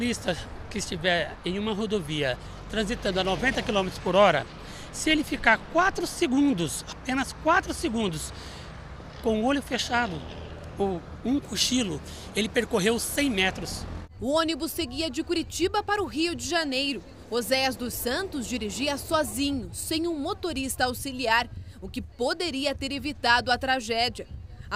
motorista que estiver em uma rodovia transitando a 90 km por hora se ele ficar 4 segundos, apenas 4 segundos, com o olho fechado ou um cochilo, ele percorreu 100 metros. O ônibus seguia de Curitiba para o Rio de Janeiro. Oséias dos Santos dirigia sozinho, sem um motorista auxiliar, o que poderia ter evitado a tragédia. A